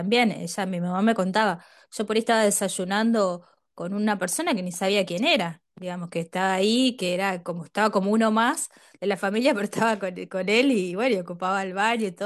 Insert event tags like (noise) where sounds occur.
también ella, mi mamá me contaba, yo por ahí estaba desayunando con una persona que ni sabía quién era, digamos, que estaba ahí, que era como, estaba como uno más de la familia, (laughs) pero estaba con, con él y bueno, y ocupaba el baño y